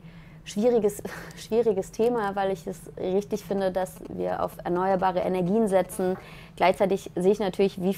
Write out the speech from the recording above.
schwieriges, schwieriges Thema, weil ich es richtig finde, dass wir auf erneuerbare Energien setzen. Gleichzeitig sehe ich natürlich, wie